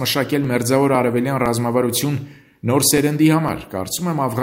մշակել Մերձավոր Արևելյան ռազմավարություն նոր սերնդի համար։ Կարծում եմ